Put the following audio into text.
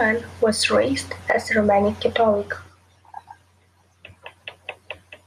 Freeman was raised as a Roman Catholic.